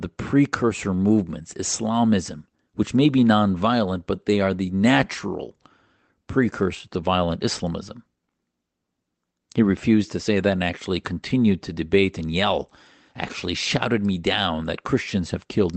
the precursor movements, Islamism, which may be nonviolent, but they are the natural precursor to violent Islamism. He refused to say that and actually continued to debate and yell, actually shouted me down that Christians have killed